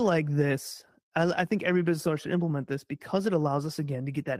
like this. I, I think every business owner should implement this because it allows us again to get that